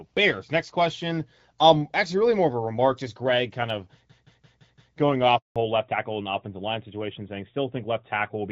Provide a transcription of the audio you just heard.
Bears. Next question. Um, actually, really more of a remark, just Greg kind of going off whole left tackle and offensive line situation, saying still think left tackle will